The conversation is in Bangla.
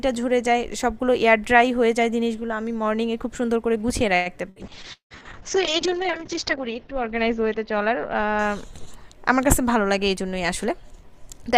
ঝরে যায় সবগুলো এয়ার ড্রাই হয়ে যায় জিনিসগুলো আমি মর্নিংয়ে খুব সুন্দর করে গুছিয়ে রাখতে পারি সো এই জন্যই আমি চেষ্টা করি একটু অর্গানাইজ ওয়েতে চলার আমার কাছে ভালো লাগে এই জন্যই আসলে তো